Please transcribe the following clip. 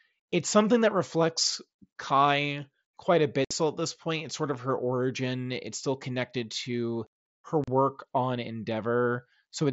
it's something that reflects Kai quite a bit. So at this point, it's sort of her origin. It's still connected to her work on Endeavor. So it's